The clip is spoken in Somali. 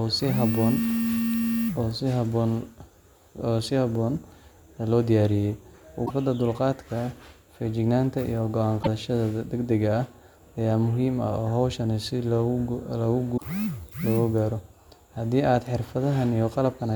si habboon loo diyaariyay. Ugu xirfadaha dulqaadka, feejignaanta, iyo go’aan qaadashada degdegga ah ayaa muhiim u ah hawshan si guul looga gaaro. Haddii aad xirfadahan iyo qalabkan